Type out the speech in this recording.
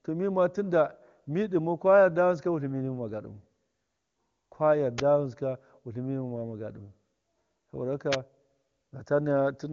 mima tɨnda mi ɗɨmau ka yarda ghɨnsɨ wutlɨmi nima maga ɗɨmau kwa yarda ghɨnsɨka wutlɨmi nima ma ga ɗɨmau saboda haka mɨnata naya